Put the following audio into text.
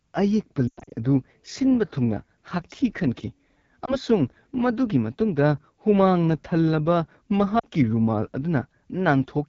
ꯑꯌꯦꯛꯄ ꯂꯥꯏ ꯑꯗꯨ ꯁꯤꯟꯕ ꯊꯨꯡꯅ ꯍꯥꯛꯊꯤ ꯈꯟꯈꯤ ꯑꯃꯁꯨꯡ ꯃꯗꯨꯒꯤ ꯃꯇꯨꯡꯗ ꯍꯨꯃꯥꯡꯅ ꯊꯜꯂꯕ ꯃꯍꯥꯛꯀꯤ ꯔꯨꯃꯥꯜ ꯑꯗꯨꯅ ꯅꯥꯟꯊꯣꯛꯈꯤ꯫